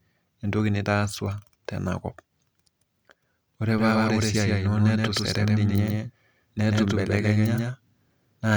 ewoi nitaasa tenakop ore esiai ino nituserem ninye netu imbelekenya